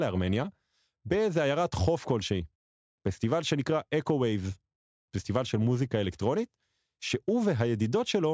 לארמניה, באיזה עיירת חוף כלשהי. פסטיבל שנקרא אקו וייב, פסטיבל של מוזיקה אלקטרונית, שהוא והידידות שלו